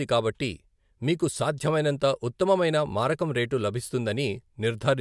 కాబట్టి, మీకు సాధ్యమైనంత ఉత్తమమైన మారకం రేటు లభిస్తుందని